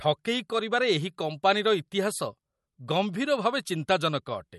ଠକେଇ କରିବାରେ ଏହି କମ୍ପାନୀର ଇତିହାସ ଗମ୍ଭୀର ଭାବେ ଚିନ୍ତାଜନକ ଅଟେ।